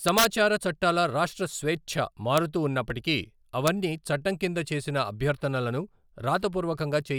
సమాచార చట్టాల రాష్ట్ర స్వేచ్ఛ మారుతూ ఉన్నప్పటికీ, అవన్నీ చట్టం కింద చేసిన అభ్యర్థనలను రాతపూర్వకంగా